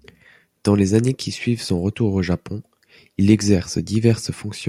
Dans les années qui suivent son retour au Japon, il exerce diverses fonctions